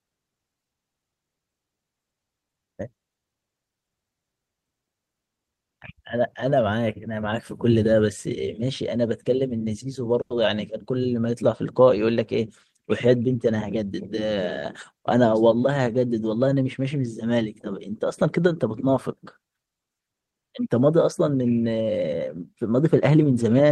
انا انا معاك انا معاك في كل ده بس ماشي انا بتكلم ان زيزو برضه يعني كان كل ما يطلع في اللقاء يقول لك ايه وحياة بنتي انا هجدد آه، انا والله هجدد والله انا مش ماشي من الزمالك طب انت اصلا كده انت بتنافق انت ماضي اصلا من آه، في- ماضي في الاهلي من زمان